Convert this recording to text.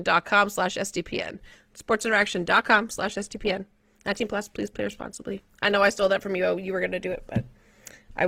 slash SDPN. Sportsinteraction.com slash SDPN. 19 plus, please play responsibly. I know I stole that from you. Oh, you were going to do it, but. I